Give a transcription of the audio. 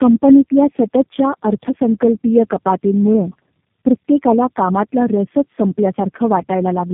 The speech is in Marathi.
कंपनीतल्या सततच्या अर्थसंकल्पीय कपातींमुळं प्रत्येकाला कामातला रसच संपल्यासारखं वाटायला लागलं.